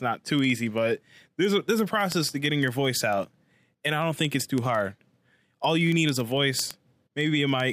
not too easy, but there's a, there's a process to getting your voice out, and I don't think it's too hard. All you need is a voice, maybe a mic,